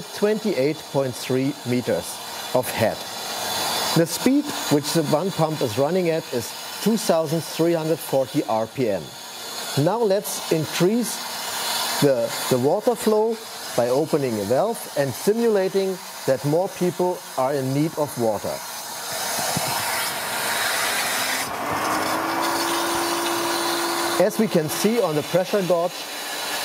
28.3 meters of head. The speed which the one pump is running at is 2340 RPM. Now let's increase the, the water flow by opening a valve and simulating that more people are in need of water. As we can see on the pressure gauge,